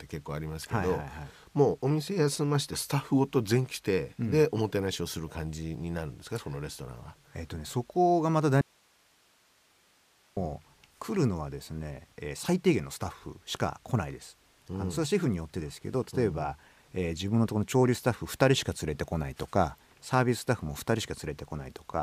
て結構ありますけど、もうお店休ましてスタッフごと全来て、うん、でおもてなしをする感じになるんですかそのレストランは。えとね、そこがまたダも、来るのはですね、えー、最低限のスタッフしか来ないです。あのそれはシェフによってですけど例えば、えー、自分のところの調理スタッフ2人しか連れてこないとかサービススタッフも2人しか連れてこないとか